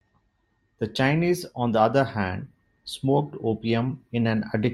The Chinese, on the other hand, smoked opium in an